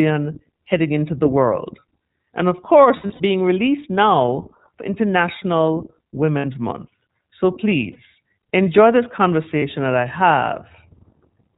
Caribbean, heading into the world. And of course, it's being released now for International Women's Month. So please enjoy this conversation that I have